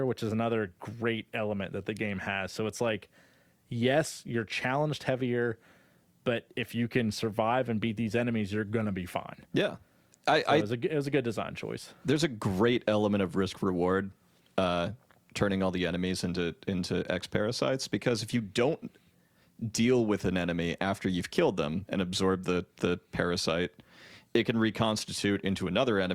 which is another great element that the game has. So it's like, yes, you're challenged heavier, but if you can survive and beat these enemies, you're going to be fine. Yeah. I, so I, it, was a, it was a good design choice. There's a great element of risk reward uh, turning all the enemies into into X parasites because if you don't deal with an enemy after you've killed them and absorb the the parasite, it can reconstitute into another